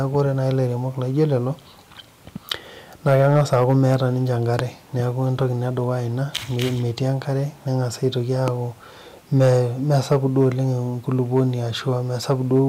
kore nai ilaremok naijo lelo, na kengas aaku meata ninche inkare, naaku entoki inia edukuya inia, metii enkare nengasi aitoki aaku mee sapuk duo oleng nkuluponi, ashu emesapuk duo